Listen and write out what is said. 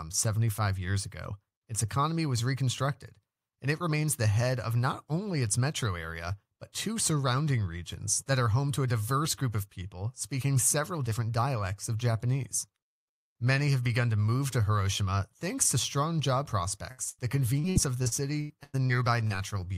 75 years ago, its economy was reconstructed, and it remains the head of not only its metro area, but two surrounding regions that are home to a diverse group of people speaking several different dialects of Japanese. Many have begun to move to Hiroshima thanks to strong job prospects, the convenience of the city, and the nearby natural